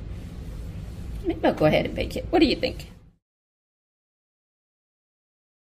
Maybe I'll go ahead and bake it. What do you think?